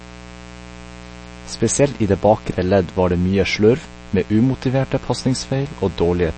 Spesielt i det bakre ledd var det mye slurv, med umotiverte pasningsfeil og dårlige